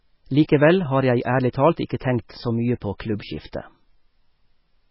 Likevel har jeg ærlig talt ikke tenkt så mye på klubbskifte.